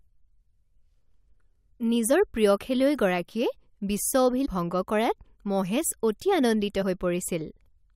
নিজৰ প্ৰিয় খেলুৱৈগৰাকীয়ে বিশ্ব অভিলেখ ভংগ কৰাত মহেশ অতি আনন্দিত হৈ পৰিছিল